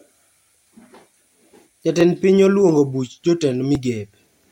Jatend piny oluongo buch jotend migepe